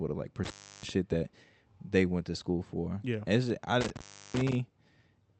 to like pursue shit that they went to school for. Yeah, it's I me,